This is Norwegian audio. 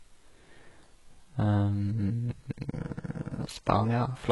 Spania, flott